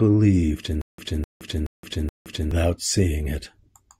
believed in without seeing it.